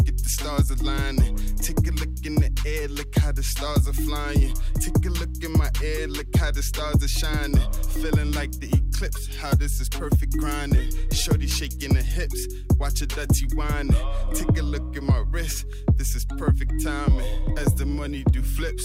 at the stars aligning. Take a the stars are flying. Take a look in my air, look how the stars are shining. Feeling like the eclipse, how this is perfect grinding. Shorty shaking her hips, watch her dirty whining. Take a look at my wrist, this is perfect timing. As the money do flips,